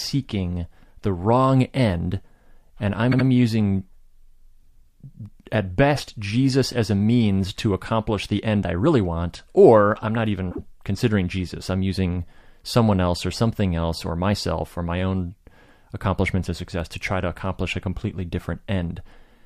seeking the wrong end, and I'm using." At best, Jesus as a means to accomplish the end I really want, or I'm not even considering Jesus. I'm using someone else or something else or myself or my own accomplishments of success to try to accomplish a completely different end.